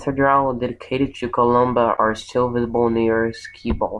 Cathedral, dedicated to Columba, are still visible near Skeabost.